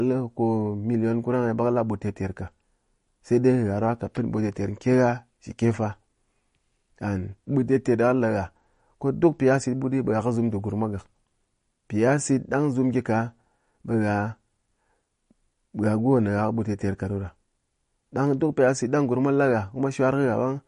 million korang eh ɓe kɨ la ɓut terter ka saidai gha ɗo gha kat pɨn ɓut terter ke gha shé ke fa and ɓut terter da kɨ le gha ko duk, pi gha sit ɓut ɓe gha zum dé gurm mwa gak, mpi ya sit ɗang zum gyi ka ɓe gha go na nyi ɓut terter ka ɗoɗa ɗang duk pi gha sit ɗang gurm mwa la gha ko mwa shwar ghá ɓang